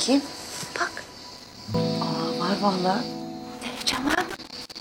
Bakayım. Bak. Var vallahi. Derecem var mı?